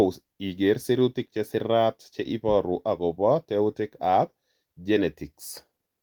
iger sirutik che sirat che iporu agopo teoutik ap genetics.